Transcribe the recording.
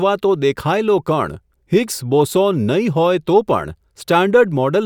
અથવા તો દેખાએલો કણ, હિગ્સ બોસોન નહીં હોય તો પણ, સ્ટાન્ડર્ડ